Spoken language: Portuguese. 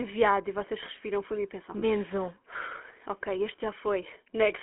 enviado e vocês respiram fundo e pensam. Menos um. Ok, este já foi. Next,